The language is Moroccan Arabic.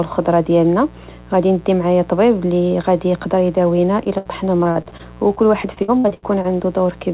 والخضرة ديالنا غادي ندي معايا طبيب لي غادي يقدر يداوينا إلى طحنا مراض، وكل واحد فيهم غادي يكون عنده دور